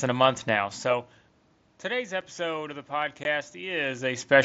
than a month now. So today's episode of the podcast is a